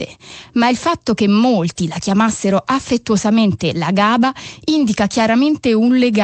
ma il fatto che molti la chiamassero affettuosamente la Gaba indica chiaramente un